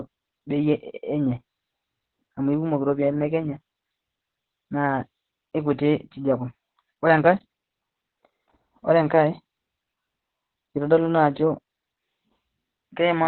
bei enye amu aikumok iropiani e kenya naa ikuti tidia kop ore enkae ore enkae kitodolu naa ajo keimaa